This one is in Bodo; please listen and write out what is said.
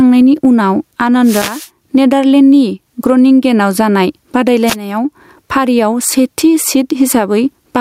उनाव आनन्दआ नेदारलेन्डनि ग्रनिंगेनआव जानाय बादायलायनायाव फारियाव सेथि सिद हिसाबै